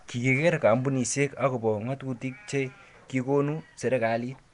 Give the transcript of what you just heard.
kikiker kampunisiek akobo ng'atutik che kikonu serikalit